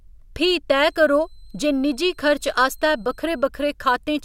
फ्ही तैऽ करो जे निजी खर्च आस्तै बक्खरे बक्खरे खातें